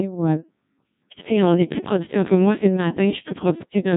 ou sais on est plus productif. En tout cas, moi, c'est le matin, je suis plus productive le